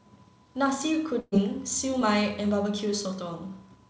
Nasi Kuning Siew Mai and Barbecue Sotong